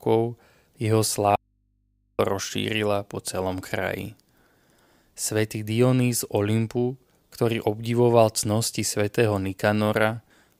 rokov, jeho sláva rozšírila po celom kraji. Svetý Dionýz Olympu, ktorý obdivoval cnosti svätého Nikanora,